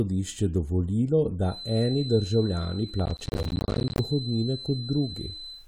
sodišče dovolilo, da eni državljani plačajo manj dohodnine kot drugi?